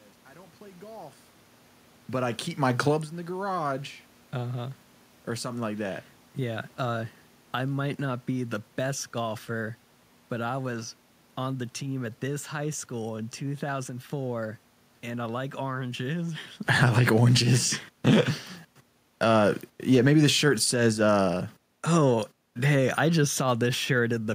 "I don't play golf, but I keep my clubs in the garage." Uh huh. Or something like that. Yeah. Uh, I might not be the best golfer, but I was on the team at this high school in 2004, and I like oranges. I like oranges. uh, yeah. Maybe the shirt says, uh oh, hey, I just saw this shirt in the